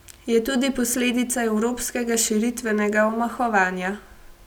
Je tudi posledica evropskega širitvenega omahovanja.